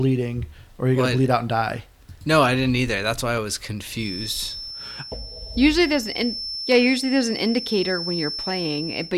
bleeding, or you're gonna bleed out and die. No, I didn't either. That's why I was confused. Usually there's an in- yeah, usually there's an indicator when you're playing, eh, but